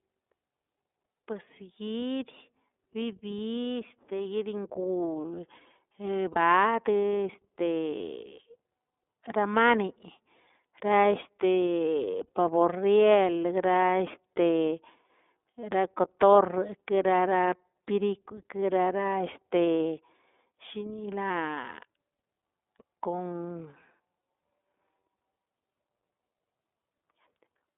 Puesi yid, bibist, yidigul, bat, ramane, ra pavorreal, ra ra kotorr, keraraꞌ pirikwꞌ, keraraꞌ shinꞌ ilaꞌa kon.